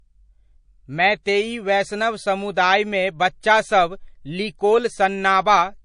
मीतेइ वैष्णव समुदायमे बच्चासभ 'लिकोल सन्नाबा'